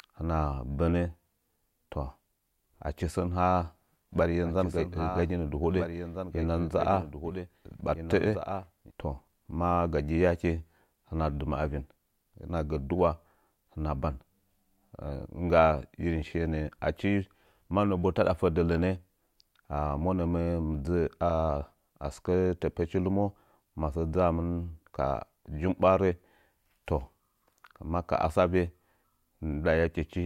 Hɨna bənə toh achi sən ha bari ye ndangakin dɨhoɗə hɨnan dza la battə'ə toh ma gi yake hɨna dɨmə'ə avin hɨna gə duwa hma ban nɨngga trin shiye nə'ə achi mannə bo taɗa fəllə lənə ana monəmə dzə'ə asɨkə təpəchi lɨmo ma sə dzaa mɨn ka jumɓwarə toh ma ka a savə ndɨda yakechi